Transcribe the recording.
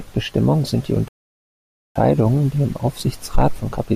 Unternehmensmitbestimmung sind die Entscheidungen, die im Aufsichtsrat von